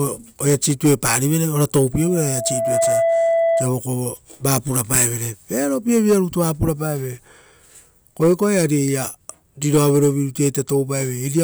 ra oira situeri osa vokovoita purapaevere, vearopievira rutu va purapaevere. Koekoe ari eira riro averovirutuiaita toupaeveira. Uva